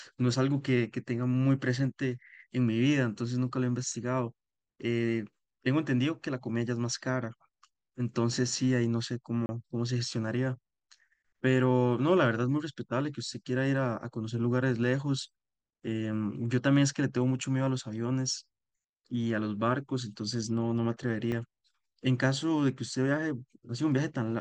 no es algo que, que tenga muy presente en mi vida, entonces nunca lo he investigado. Eh, tengo entendido que la comida ya es más cara, entonces sí, ahí no sé cómo, cómo se gestionaría. Pero no, la verdad es muy respetable que usted quiera ir a, a conocer lugares lejos. Em, yo también es que le tengo mucho miedo a los aviones y a los barcos, entonces no, no me atrevería. En caso de que usted viaje, así un viaje tan, la-